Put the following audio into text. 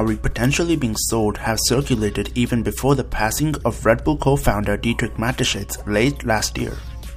potentially being sold have circulated even before the passing of Red Bull co-founder Dietrich Mateschitz late last year.